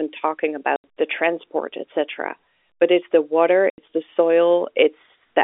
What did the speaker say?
talking about the transport, etc. But it's the water, it's the soil, it's that